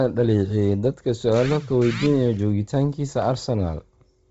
dhaleeceeyay dadka su’aalo ka weydiiya joogitaankiisa Arsenal.